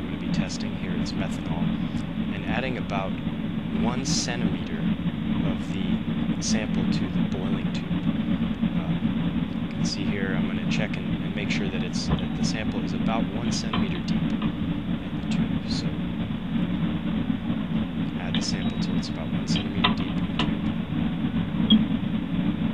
I'm going to be testing here, it's methanol, and adding about one centimeter of the sample to the boiling tube. Uh, you can see here, I'm going to check and, and, make sure that, it's, that the sample is about one centimeter deep.